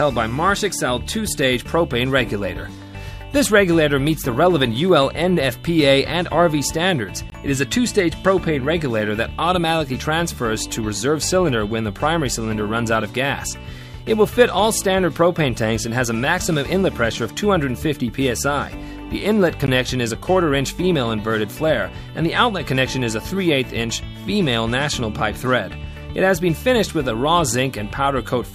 held by Marsh Excel 2-stage propane regulator. This regulator meets the relevant UL NFPA and RV standards. It is a two-stage propane regulator that automatically transfers to reserve cylinder when the primary cylinder runs out of gas. It will fit all standard propane tanks and has a maximum inlet pressure of 250 psi. The inlet connection is a quarter inch female inverted flare, and the outlet connection is a 3 8 inch female national pipe thread. It has been finished with a raw zinc and powder coat